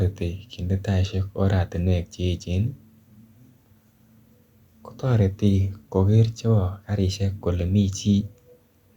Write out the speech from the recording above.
netoretin nginde taishek oratinwek cheechen ko toreti koker chebo karishek kole mi chi